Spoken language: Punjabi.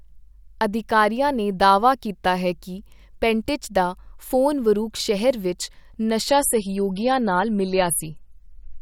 ਅਧਿਕਾਰੀਆਂ ਨੇ ਦਾਅਵਾ ਕੀਤਾ ਹੈ ਕਿ ਪੈਂਟਿਚ ਦਾ ਫੋਨ ਵੁਰੂਕ ਸ਼ਹਿਰ ਵਿੱਚ 'ਨਸ਼ਾ ਸਹਿਯੋਗੀਆਂ' ਨਾਲ ਮਿਲਿਆ ਸੀ।